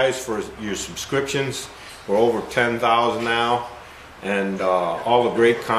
guys for your subscriptions. We're over 10,000 now. And uh, all the great